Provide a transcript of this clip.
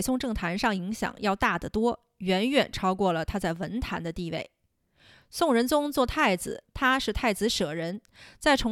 宋政坛上影响要大得多，远远超过了他在文坛的地位。宋仁宗做太子，他是太子舍人，在崇